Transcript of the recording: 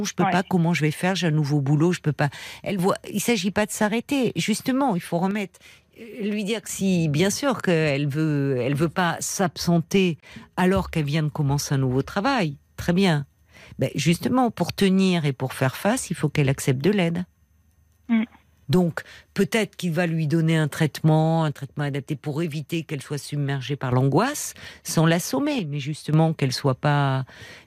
je peux pas. Comment je vais faire J'ai un nouveau boulot. Je peux pas. Elle voit. Il s'agit pas de s'arrêter. Justement, il faut remettre euh, lui dire que si, bien sûr qu'elle veut, elle veut pas s'absenter alors qu'elle vient de commencer un nouveau travail. Très bien. Ben justement, pour tenir et pour faire face, il faut qu'elle accepte de l'aide. Mm. Donc peut-être qu'il va lui donner un traitement, un traitement adapté pour éviter qu'elle soit submergée par l'angoisse, sans l'assommer, mais justement qu'elle soit pas.